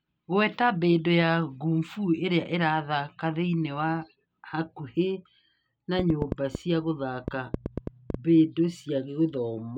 Gweta bindiũ ya kungubu ĩrĩa ĩrathaka thĩiniĩ na hakuhĩ na nyũmba ci gũthaka bindiũ cia Gĩthumo .